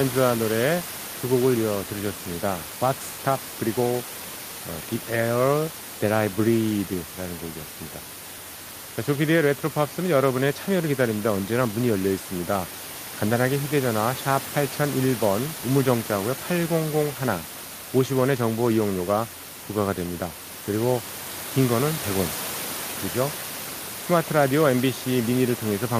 연주한 노래 두 곡을 이어 들으셨습니다. b u t s Stop 그리고 어, The Air That I Breathe라는 곡이었습니다. 자, 조피디의 레트로 팝스는 여러분의 참여를 기다립니다. 언제나 문이 열려 있습니다. 간단하게 휴대전화 샵 8001번 우물정자고요. 8001 50원의 정보 이용료가 부과가 됩니다. 그리고 긴 거는 100원 들죠? 스마트 라디오 MBC 미니를 통해서